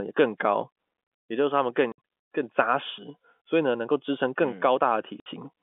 也更高，也就是说它们更更扎实，所以呢能够支撑更高大的体型。